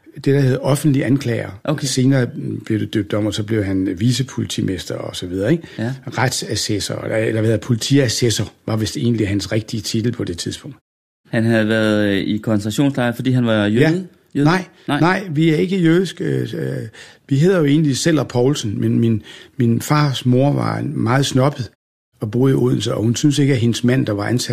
det, der hed offentlig anklager. Okay. Senere mm, blev det døbt om, og så blev han øh, vicepolitimester og så videre. Ikke? Ja. Retsassessor, eller hvad hedder politiassessor, var vist egentlig hans rigtige titel på det tidspunkt. Han havde været i koncentrationslejr, fordi han var jøde? Ja. Jøde? Nej, nej, nej, vi er ikke jødisk. Vi hedder jo egentlig Seller Poulsen, men min, min fars mor var meget snobbet og boede i Odense, og hun synes ikke, at hendes mand, der var ansat